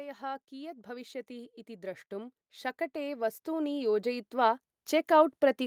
व्ययः कियत् भविष्यति इति द्रष्टुं, शकटे वस्तूनि योजयित्वा चेक् औट् प्रति